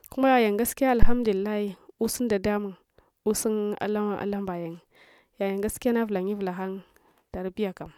kirma yayung gaslaiya alhamdullilahi usung de damung usung ana alumbayung yayung gaskiya vulangye vulaghang tarbiya kam